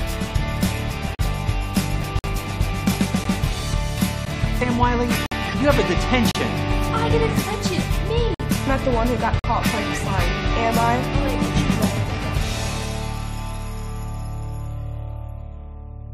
Sam Wiley, you have a detention. I get a detention, me. I'm not the one who got caught playing slime, am I?